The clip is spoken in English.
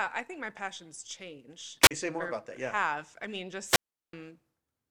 I think my passions change. Okay, say more about that. Yeah. Have. I mean, just from